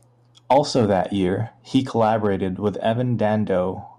Also that year, he collaborated with Evan Dando